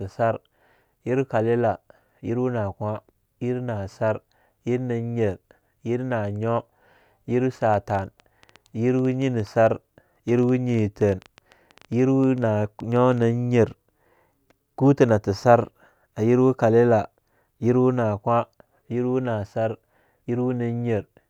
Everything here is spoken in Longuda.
sar, ayerwh akalela, yerwah nakwah, yer na sar, yer nanyir, yer nanyo, yer satan, yerwa nyenisar, yerwah nyethan, yerwah nanyu nanyir, kutah nathe sar, ayerwah kalelah, yerwah nakwa, yewah nasar, yerwa nanyir,